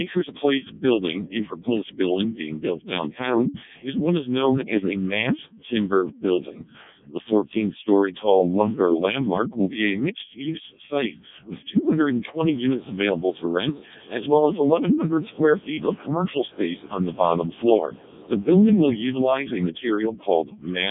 Baker's Place building, a proposed building being built downtown, is what is known as a mass timber building. The 14 story tall lumber landmark will be a mixed use site with 220 units available to rent, as well as 1,100 square feet of commercial space on the bottom floor. The building will utilize a material called mass